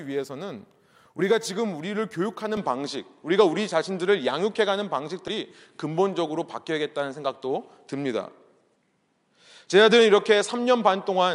위해서는 우리가 지금 우리를 교육하는 방식, 우리가 우리 자신들을 양육해가는 방식들이 근본적으로 바뀌어야겠다는 생각도 듭니다. 제자들은 이렇게 3년 반 동안